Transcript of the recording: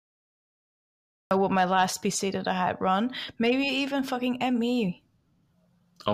know what my last PC that I had run. Maybe even fucking ME. Oh